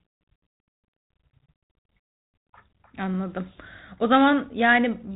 anladım. O zaman yani